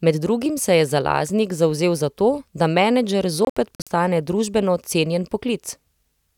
Med drugim se je Zalaznik zavzel za to, da menedžer zopet postane družbeno cenjen poklic.